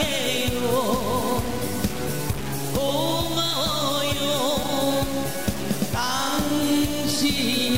고마워요 당신